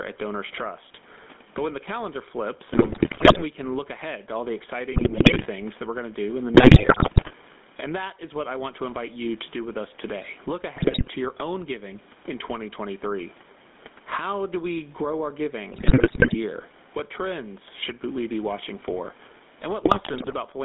at Donors Trust. But when the calendar flips, and then we can look ahead to all the exciting and the new things that we're going to do in the new year. And that is what I want to invite you to do with us today. Look ahead to your own giving in 2023. How do we grow our giving in this new year? What trends should we be watching for? And what lessons about